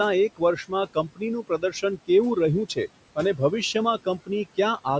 એક વર્ષમાં કંપનીનું પ્રદર્શન કેવું રહ્યું છે અને ભવિષ્યમાં કંપની ક્યાં